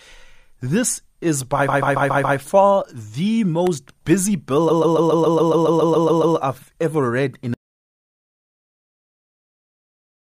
This is by far the most busy bill I've ever read in